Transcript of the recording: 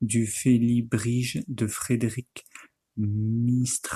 du Félibrige de Frédéric Mistral.